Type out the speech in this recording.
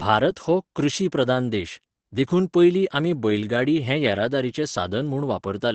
भारत हो कृशी प्रधान देश, देखून पयलीं आमी बैलगाडी हें येरादारिचें साधन म्हूण वापरताले